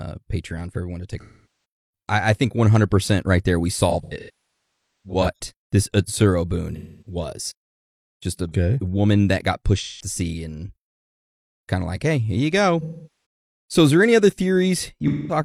uh, Patreon for everyone to take I, I think 100% right there we solved it. What this Utsuro-bune was. Just a okay. woman that got pushed to sea and kind of like, hey, here you go. So, is there any other theories you talk